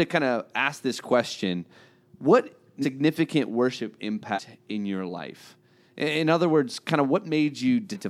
to kind of ask this question what significant worship impact in your life? In other words, kind of what made you to